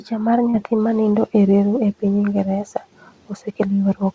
Picha mar nyathi ma nindo e reru e piny Ingresa, osekelo ywaruok